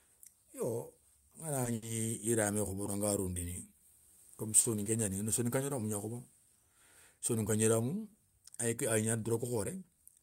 Yo nganagni yiramé khobono nga rondini comme soninké gnaniŋa ni soninka gniramé gna khobono, soninka gniramou épuis a ya gnana doroké khoré,